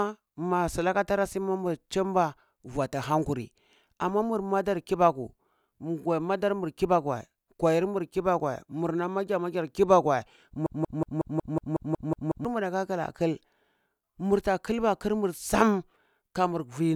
ma, ma silaka tarasi mu chimba vua ta hankuri. Ama mur madar kiɓaku madar mur kiɓaku wai kwayar mur kiɓaku wei mur nam magya magyar kibaku wei mura murada klakil, murta kilba kirmur sam kamur vi